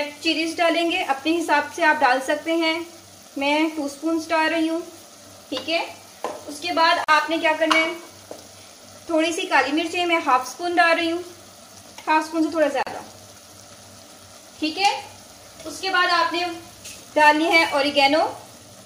chillies डालेंगे अपने हिसाब से आप डाल सकते हैं मैं टू स्पून डाल रही हूँ ठीक है उसके बाद आपने क्या करना है थोड़ी सी काली मिर्चें मैं हाफ स्पून डाल रही हूँ हाफ स्पून से थोड़ा ज़्यादा ठीक है उसके बाद आपने डालनी है औरिगेनो